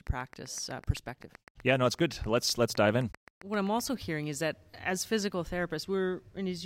practice uh, perspective. Yeah, no, it's good. Let's let's dive in. What I'm also hearing is that as physical therapists, we're and as